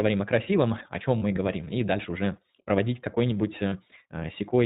говорим о красивом, о чем мы говорим, и дальше уже проводить какой-нибудь э, э, секой